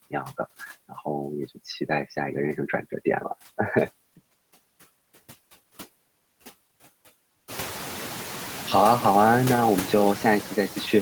样的，然后也就期待下一个人生转折点了。好啊，好啊，那我们就下一次再继续。